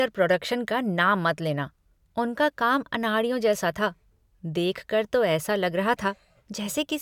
Production का नाम मत लेना। उनका काम अनाड़ियों जैसा था। देखकर तो ऐसा लग रहा था जैसे किसी